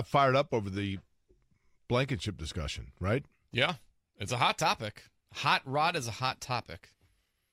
fired up over the Blankenship discussion, right? Yeah, it's a hot topic. Hot rod is a hot topic.